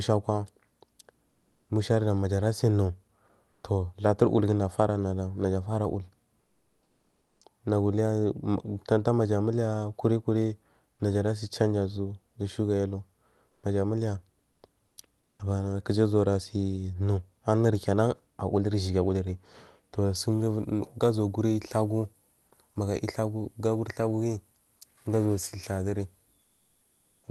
mushakwa mushardan majafara sin nu toh hatur wilda afaraɗan naju uliya hatur maja muliya kuri najara sachanka uʒu suja maja muliya abana kujara si nu anurja kina awoliri shigi toh gaʒuwa guri thagu ga yi thagu thagu guyi mdu aʒuwa sa thaɗuri gasatha